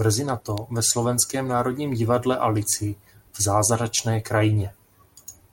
Brzy nato ve Slovenském národním divadle Alici v "Zázračné krajině".